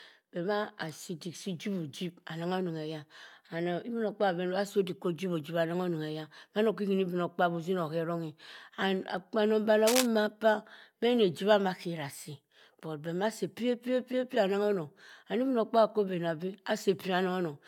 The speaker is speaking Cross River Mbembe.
beh ma asi adik si ijiwo ujip unung oneng eya aneh obinokpabi obenbi osi udik kwu ujiwujip ujiwa nung eneng eyah mah wure obinokpabi utim o herenghe and akpa aneng bone ewop ma kpa ani ijiwah hakera asi but beh mah asi efiwa, epiwa, epiwa anung oneng and obinokpabi kuh obena beh asi epiwa abung onung